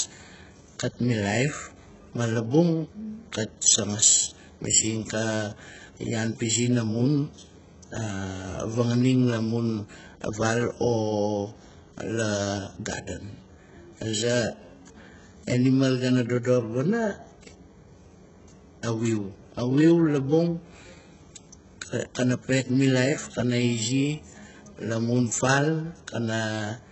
kat milaif, ma labung kat sagas. Masing kai- i iyaan pizin amun vanganing la mun faal o la gaden. Aza enimal gana dodor wana, a wiu. A wiu labung kanat pe milaif, kana izi la mun faal, kana